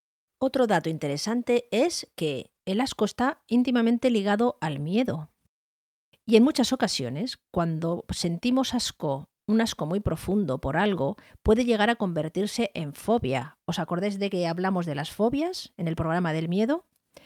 otro dato interesante es que el asco está íntimamente ligado al miedo. Y en muchas ocasiones, cuando sentimos asco, un asco muy profundo por algo, puede llegar a convertirse en fobia. ¿Os acordáis de que hablamos de las fobias en el programa del miedo?